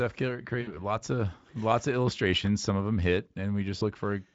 Steph Curry. Lots of lots of illustrations. Some of them hit, and we just look for a